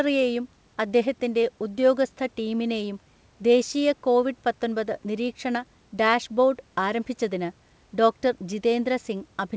അദ്ദേഹത്തിൻ്റെ ഉദ്യോഗസ്ഥ ടീമിനെയും ദേശീയ കോവിഡ് പത്തൊന്‍പത് നിരീക്ഷണ ഡാഷ്ബോർഡ് ആരംഭിച്ചതിന് ഡോക്‌ടർ ജിതേന്ദ്ര സിംഗ്